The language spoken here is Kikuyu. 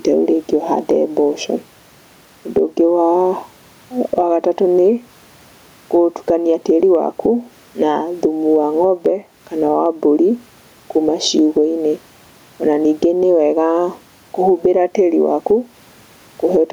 rita rĩu rĩngĩ ũhande mboco. Ũndũ ũngĩ wa gatatũ nĩ gũtukania tĩri waku na thumu wa ng'ombe, kana wa mbũri, kuma ciugũ-inĩ. O na ningĩ nĩ wega kũhumbĩra tĩri waku, kũhĩtũkĩra